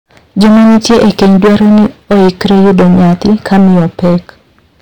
Joma nitie e keny dwaro ni oikre yudo nyathi ka miyo pek.